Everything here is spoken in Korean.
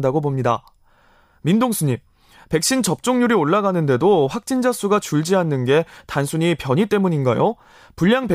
한다고 봅니다. 민동수님, 백신 접종률이 올라가는데도 확진자 수가 줄지 않는 게 단순히 변이 때문인가요? 불량